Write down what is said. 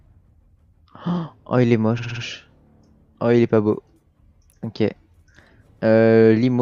Oh, il est moche. Oh, il est pas beau. Ok. Euh, Limote